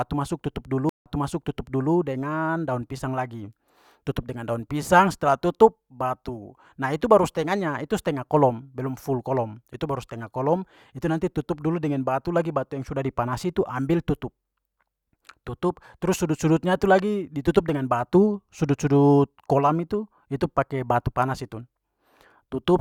batu masuk tutup dulu dengan daun pisang lagi. Tutup dengan daun pisang, setelah tutup, batu. Nah, itu baru setengahnya, itu setengah kolom, belum full kolom, itu baru setengah kolom, itu nanti tutup dulu dengan batu lagi. Batu yang sudah dipanasi tu ambil, tutup. Tutup, terus sudut-sudutnya tu lagi ditutup dengan batu, sudut-sudut kolam itu, itu pakai batu panas itu. Tutup,